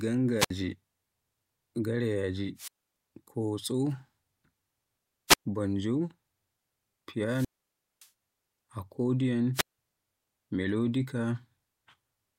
gangaaji, gareyaaji, kotso, Banjo, piano, accordion, melodica,